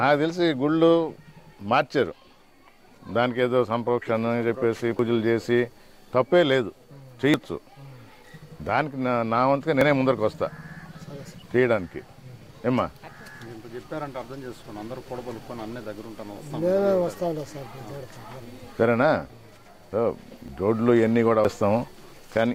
నాకు తెలిసి గుళ్ళు మార్చారు దానికి ఏదో సంప్రోక్షణ అని చెప్పేసి పూజలు చేసి తప్పే లేదు చేయొచ్చు దానికి నా వంతుగా నేనే ముందరకు వస్తా చేయడానికి ఏమ్మా ఇంత చెప్పారంటే అర్థం చేసుకోండి అందరూ కూడా పలుకొని అన్నీ దగ్గర ఉంటాను వస్తాను సరేనా రోడ్లు ఇవన్నీ కూడా వస్తాము కానీ